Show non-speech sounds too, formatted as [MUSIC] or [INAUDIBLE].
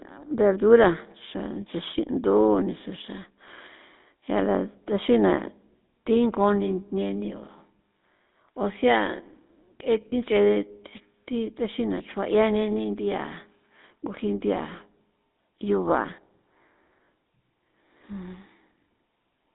verdura xran nchaxindu niso xan yala ndaxina thi ngu nenio o sea ng'e thi nch'e thiu thi taxina xrua' 'ian neni nthia ngujin nthia yuba. [NOISE]